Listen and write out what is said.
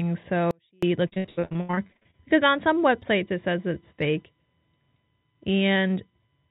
So she looked into it more because on some websites it says it's fake, and